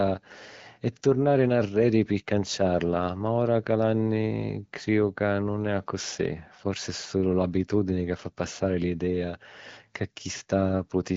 e turnari nnarreri pi canciarla, ma ora cu l’anni crìu ca nun è accussì. Forse è sulu l’abitùdini ca fa passari l’idea ca chista putissi